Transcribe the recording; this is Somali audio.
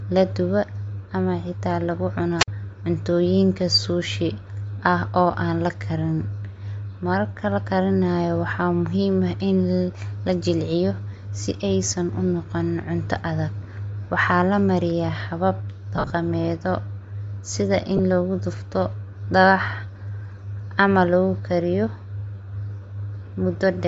ladowa ama hita lagu cuna cutoyinka soshedka oo an lagarinin, marka la garinayoh waxa muhiim ah in la jilciyo sii ay saan u noqonin cunta adag waxa lamariya hawab daqamado sida in lagu dartoh ama lagu gariyoh, muda